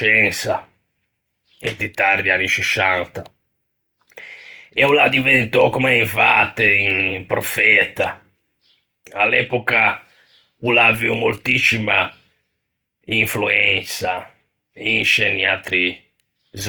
consciensa, inti tardi anni Sciuscianta, e o l'ea diventou comme un vate, un profeta, e à l'epoca o l'à avuo moltiscima influensa in sce niatri